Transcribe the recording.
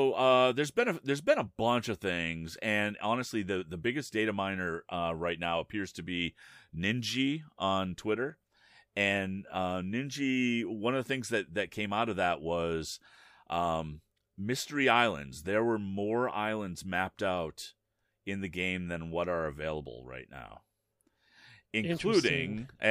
uh, there's been a there's been a bunch of things, and honestly, the the biggest data miner uh, right now appears to be Ninji on Twitter, and uh, Ninji. One of the things that that came out of that was um, mystery islands. There were more islands mapped out in the game than what are available right now, including